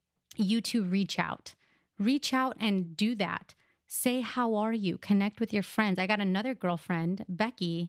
you to reach out. Reach out and do that. Say, How are you? Connect with your friends. I got another girlfriend, Becky,